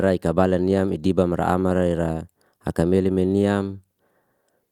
ikabalan niam idiba amra ra'ama rera akamele meniam,